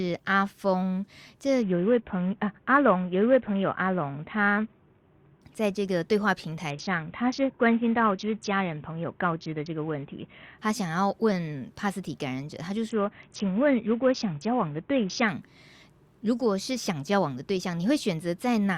阿峰，这有一位朋啊，阿龙有一位朋友阿龙，他在这个对话平台上，他是关心到就是家人朋友告知的这个问题，他想要问帕斯体感染者，他就说，请问如果想交往的对象。如果是想交往的对象，你会选择在哪